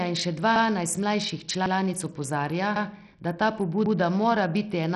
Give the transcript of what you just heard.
in še dvanajst mlajših članic opozarja, da ta pobuda mora biti